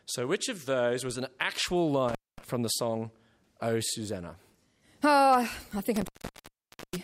So, which of those was an actual line from the song, Oh Susanna? Oh, I think